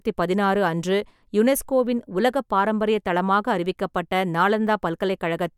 பதினாறு அன்று யுனெஸ்கோவின் உலக பாரம்பரிய தளமாக அறிவிக்கப்பட்ட நாளந்தா பல்கலைக்கழகத்தின்